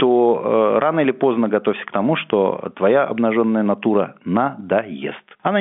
то рано или поздно готовься к тому, что твоя обнаженная натура надоест. Она